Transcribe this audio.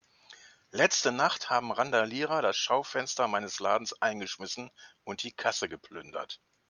Letzte Nacht haben Randalierer das Schaufenster meines Ladens eingeschmissen und die Kasse geplündert.